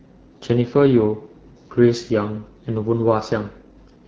Jennifer Yeo Grace Young and Woon Wah Siang